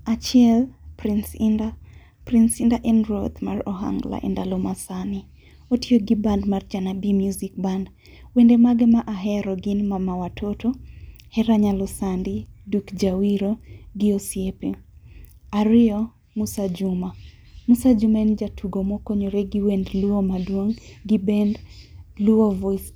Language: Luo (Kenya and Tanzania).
Achiel, Prince Indah. Prince Indah en ruoth mar ohangla e ndalo masani. Otiyo gi band mar 'Janabi Music Band'. Wende mage ma ahero gin 'Mama watoto, Hera nyalo sandi, Duk Jawiro gi Osiepe. Ariyo, Mussa Juma. Mussa Juma en jatugo mokonyore gi wend luo maduong' gi bend 'Luo voice